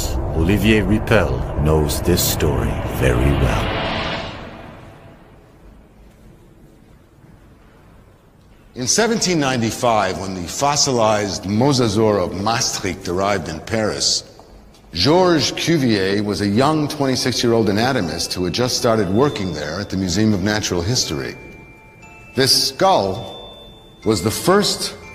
Olivier Rieppel knows this story very well. In 1795, when the fossilized mosasaur of Maastricht arrived in Paris, Georges Cuvier was a young 26-year-old anatomist who had just started working there at the Museum of Natural History. This skull was the first